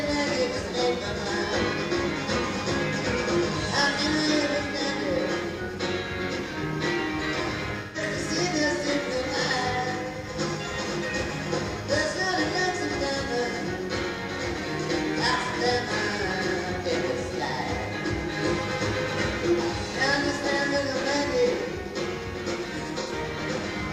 Shame,